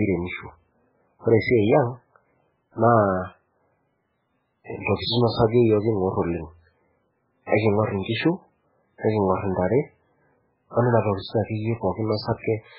oiremisho. Ore esiai ang' naa intokiting osarge iyiok kiing'urr oleng. Aiking'urr inkishu, nekiing'urr intare o nena tokiting akeyie pookin osarge.